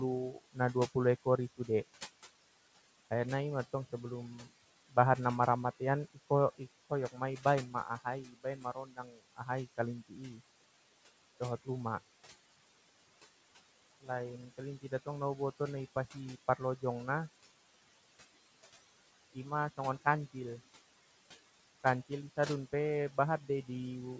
pulu- na dua pulu ekor i sude, akirna i mantong sebelum bahat na marmatean i ko- koyok ma ahai i baen ma rondang ahai kalinci i dohot umak, selain na kalinci tong na uboto na ipas parlojongna, ima songon kancil, kancil i sadun pe bahat dei